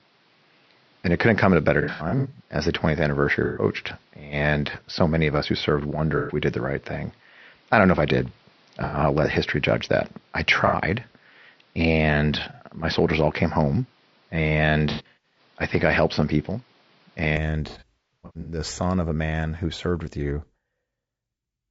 And it couldn't come at a better time as the 20th anniversary approached. And so many of us who served wonder we did the right thing. I don't know if I did. Uh, let history judge that. I tried, and my soldiers all came home, and I think I helped some people. And when the son of a man who served with you,